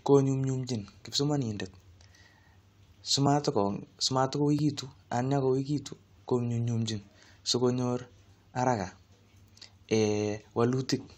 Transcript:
konyumnyumchin kipsomanindet, si matikouikitu, anan yekagouikitu konyumnyumchin sikonyor haraka um walutik